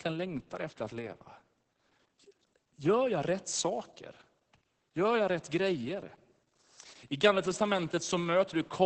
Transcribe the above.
längtar efter att leva? Gör jag rätt saker? Gör jag rätt grejer? I Gamla testamentet så möter du